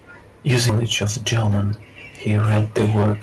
Using knowledge of German he read the work